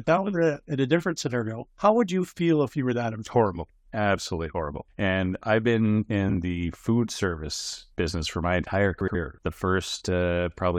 now in a different scenario. How would you feel if you were that? It's horrible. Absolutely horrible. And I've been in the food service business for my entire career. The first uh, probably